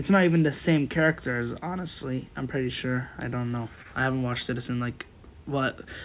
It's not even the same characters, honestly. I'm pretty sure. I don't know. I haven't watched It's in like what